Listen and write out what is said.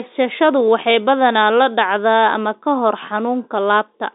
Neefsashadu waxay badanaa la dhacdaa, ama ka hor xanuunka laabta.